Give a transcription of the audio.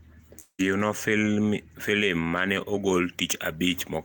jiwno filim mane ogol tich abich mokalo